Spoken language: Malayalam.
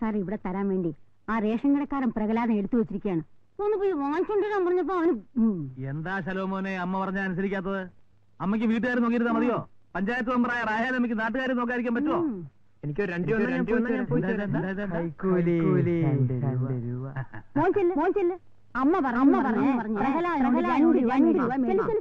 ഇവിടെ തരാൻ വേണ്ടി ആ റേഷൻ കടക്കാരൻ പ്രകലാദം എടുത്തു വെച്ചിരിക്കുകയാണ് ഒന്ന് പോയി വാങ്ങിച്ചുകൊണ്ടിരാൻ പറഞ്ഞപ്പോ അവന് എന്താ ശലോമോനെ അമ്മ പറഞ്ഞ അനുസരിക്കാത്തത് അമ്മയ്ക്ക് വീട്ടുകാർ നോക്കിയിരുന്നാ മതിയോ പഞ്ചായത്ത് മെമ്പറായ റായാൽ അമ്മയ്ക്ക് നാട്ടുകാരെ നോക്കാതിരിക്കാൻ പറ്റുമോ എനിക്ക് രണ്ട് വന്നാ ഞാൻ പോയി എന്താ എന്താ കൈക്കൂലി രണ്ട് രൂപ മോൻ ചെല്ല് അമ്മ പറഞ്ഞെന്ന് പറഞ്ഞേ പ്രഹ്ലാദിനോട് രണ്ട് രൂപ മേടിക്കും ചെല്ലു ചെല്ലു